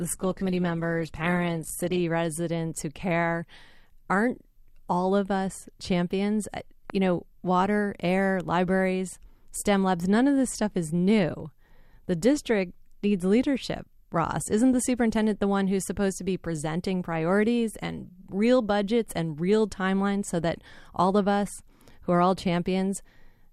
The school committee members, parents, city residents who care. Aren't all of us champions? You know, water, air, libraries, STEM labs, none of this stuff is new. The district needs leadership Ross. Isn't the superintendent the one who's supposed to be presenting priorities and real budgets and real timelines so that all of us who are all champions